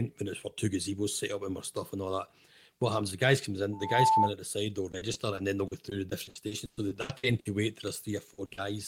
when it's for two gazebos set up and more stuff and all that what happens? The guys comes in. The guys come in at the side. They'll register, and then they'll go through the different stations. So that I tend to wait till there's three or four guys.